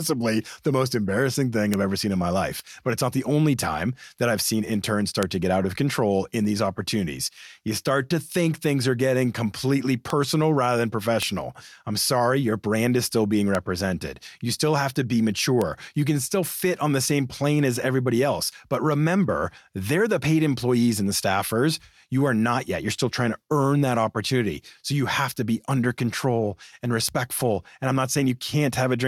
possibly the most embarrassing thing I've ever seen in my life. But it's not the only time that I've seen interns start to get out of control in these opportunities. You start to think things are getting completely personal rather than professional. I'm sorry, your brand is still being represented. You still have to be mature. You can still fit on the same plane as everybody else. But remember, they're the paid employees and the staffers. You are not yet. You're still trying to earn that opportunity. So you have to be under control and respectful. And I'm not saying you can't have a drink